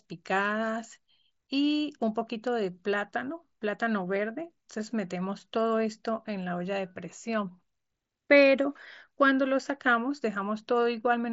picadas y un poquito de plátano, plátano verde. Entonces metemos todo esto en la olla de presión pero cuando lo sacamos dejamos todo igual